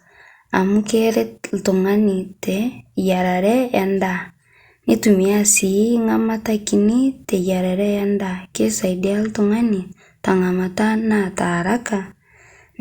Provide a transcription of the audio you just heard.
amu keret ltung'ani teyararee endaa neitumia sii ng'amata kinii teyararee endaa keisaidia ltung'ani tang'amata naata harakaa